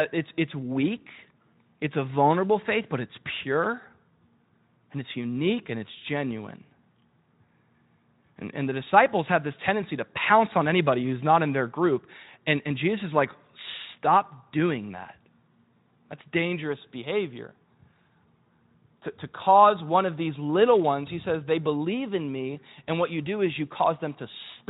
that it's, it's weak, it's a vulnerable faith, but it's pure, and it's unique, and it's genuine. And, and, the disciples have this tendency to pounce on anybody who's not in their group. And, and Jesus is like, stop doing that. That's dangerous behavior to, to cause one of these little ones, he says, they believe in me, and what you do is you cause them to